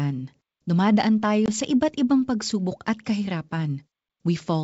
Dumadaan tayo sa iba't ibang pagsubok at kahirapan. We fall